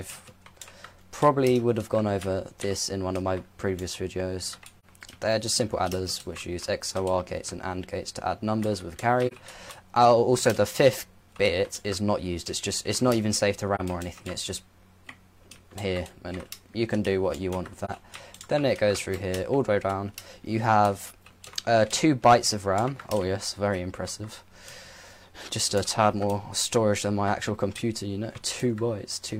I've probably would have gone over this in one of my previous videos. They're just simple adders which use XOR gates and AND gates to add numbers with carry. Uh, also the fifth bit is not used, it's just it's not even saved to RAM or anything, it's just here and it, you can do what you want with that. Then it goes through here all the way down. You have uh, two bytes of RAM, oh yes, very impressive just a tad more storage than my actual computer, you know, two bytes, two